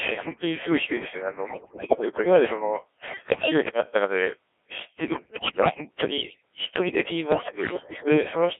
いや、本当にすごい低いんですよね。あの、いや、これまでその、初めて会った方で知ってるって人は本当に一人だけいましたけど、それ、その人